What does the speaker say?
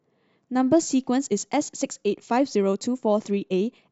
number sequence is S six eight five zero two four three A